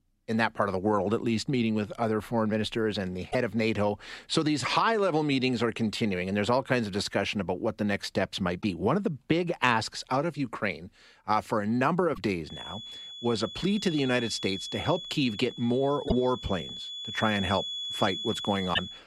in that part of the world, at least meeting with other foreign ministers and the head of NATO. So these high level meetings are continuing, and there's all kinds of discussion about what the next steps might be. One of the big asks out of Ukraine uh, for a number of days now was a plea to the United States to help Kiev get more warplanes to try and help fight what's going on